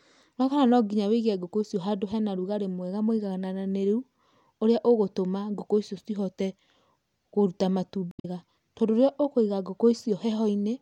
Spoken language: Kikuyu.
Wakana no nginya wĩige ngũkũ icio handũ hena rugarĩ mwega mũigaganananĩru, ũrĩa ũgũtũma ngũkũ icio cihote kũruta matumbĩ wega, tondũ rĩrĩa ũkũiga ngũkũ icio heho-inĩ,